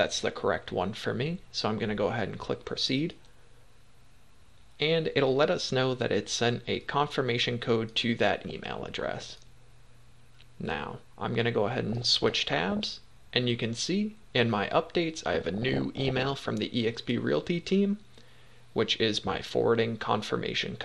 That's the correct one for me. So I'm going to go ahead and click proceed. And it'll let us know that it sent a confirmation code to that email address. Now, I'm going to go ahead and switch tabs and you can see in my updates, I have a new email from the eXp Realty team, which is my forwarding confirmation